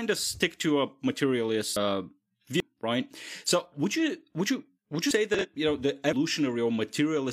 of stick to a materialist uh, view right so would you would you would you say that you know the evolutionary or materialist